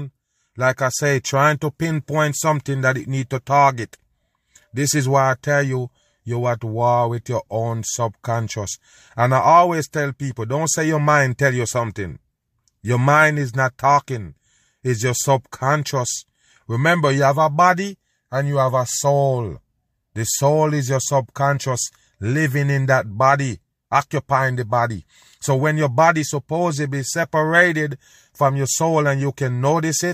Like I say, trying to pinpoint something that it need to target. This is why I tell you you're at war with your own subconscious. And I always tell people, don't say your mind tell you something. Your mind is not talking, it's your subconscious. Remember, you have a body and you have a soul. The soul is your subconscious living in that body, occupying the body. So when your body supposedly separated from your soul and you can notice it,